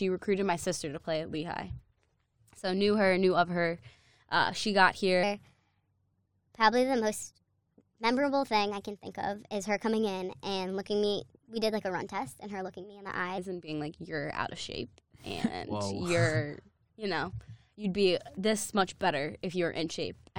recruited my sister to play at Lehigh. So knew her, knew of her. Uh, she got here. Probably the most memorable thing I can think of is her coming in and looking me we did like a run test and her looking me in the eyes and being like, You're out of shape and you're you know, you'd be this much better if you were in shape.